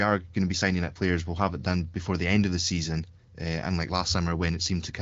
are going to be signing up players, we'll have it done before the end of the season. Uh, and like last summer, when it seemed to kind